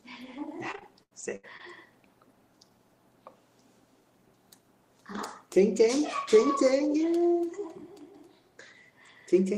xịt à. chỉnh chỉnh chỉnh chỉnh yeah chính chính